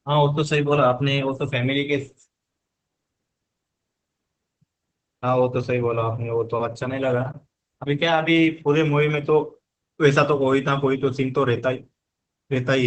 हाँ वो तो सही बोला आपने वो तो फैमिली के हाँ वो तो सही बोला आपने वो तो अच्छा नहीं लगा अभी क्या अभी पूरे मूवी में तो वैसा तो कोई ना कोई तो सीन तो रहता ही रहता ही